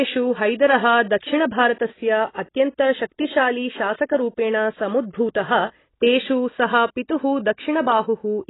हैदरः दक्षिणभारतस्य अत्यन्तशक्तिशालीशासकरूपेण समुद्भूतः, तेषु सः पितुः दक्षिणबाहुः